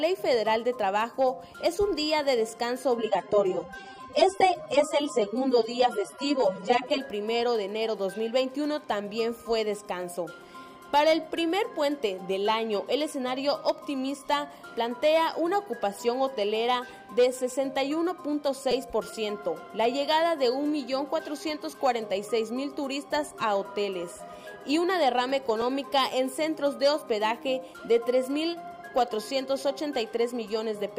Ley Federal de Trabajo, es un día de descanso obligatorio. Este es el segundo día festivo, ya que el primero de enero 2021 también fue descanso. Para el primer puente del año, el escenario optimista plantea una ocupación hotelera de 61.6%, la llegada de 1.446.000 turistas a hoteles y una derrama económica en centros de hospedaje de 3.000 483 millones de